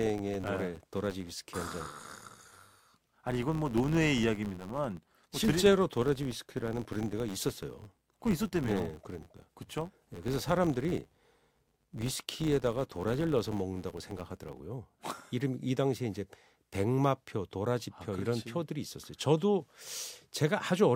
선생의 네. 노래 네. 도라지 위스키 한 잔. 아니 이건 뭐 논외의 이야기입니다만 뭐 실제로 드리... 도라지 위스키라는 브랜드가 있었어요. 그거 있었다며요. 네, 그러니까. 그렇죠. 네, 그래서 사람들이 위스키에다가 도라지를 넣어서 먹는다고 생각하더라고요. 이름 이 당시에 이제 백마표, 도라지표 아, 이런 표들이 있었어요. 저도 제가 아주